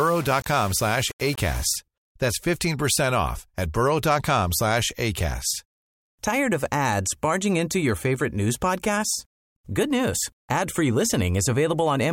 burrow.com slash ACAST. That's 15% off at burrow.com slash ACAST. Tired of ads barging into your favorite news podcasts? Good news. Ad-free listening is available on